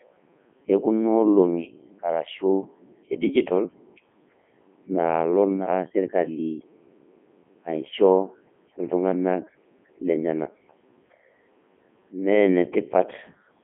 ekuna olongi aashu edigital nalo naa sirkali aisho iltunganak lenyenak , naa enetipat